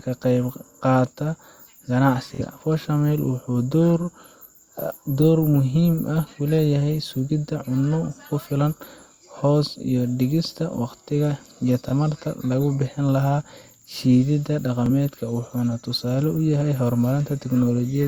ka qayb qaata ganacsiga. Posho mill wuxuu door muhiim ah ku leeyahay sugidda cunno ku filan, hoos u dhigista waqtiga iyo tamarta lagu bixin lahaa shiididda dhaqameedka, wuxuuna tusaale u yahay horumarka tiknoolajiyadda